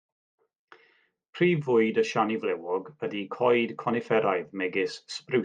Prif fwyd y siani flewog ydy coed conifferaidd megis Sbriws